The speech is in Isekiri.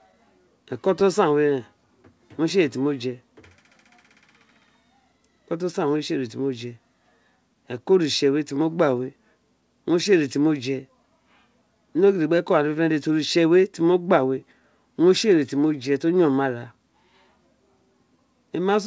eko to san we ren owun re tsi ene ti mo je eko to san owunre tsi ere ti mo je eko oritse we tr mọ gba we owin re tsi ere tí mo je ekọ oritse we ti mo gba we owain re tsi ere tí mo je ni uheko ghean dede ti ori tsi we ti mo gba we owun re jsi ene ti mo gba we do yon mi ni ara emi ma si